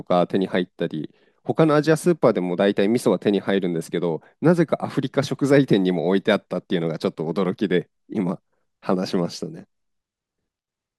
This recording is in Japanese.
か手に入ったり、他のアジアスーパーでも大体味噌は手に入るんですけど、なぜかアフリカ食材店にも置いてあったっていうのがちょっと驚きで、今話しましたね。